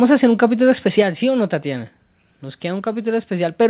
a hacer un capítulo especial, ¿sí o no, Tatiana? Nos queda un capítulo especial, pero